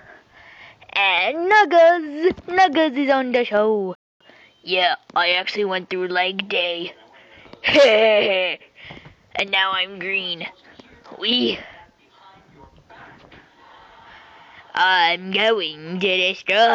and Nuggles. Nuggles is on the show. Yeah, I actually went through leg day. and now I'm green we I'm going to destroy